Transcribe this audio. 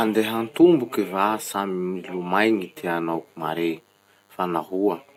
Mandeha tomboky va sa milomay gny tianao mare? Fa nahoa?